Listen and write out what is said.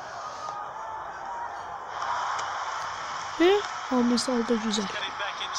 ve alması alda güzel.